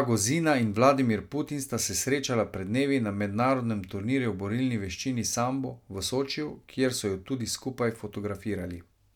Ragozina in Vladimir Putin sta se srečala pred dnevi na mednarodnem turnirju v borilni veščini sambo v Sočiju, kjer so ju tudi skupaj fotografirali.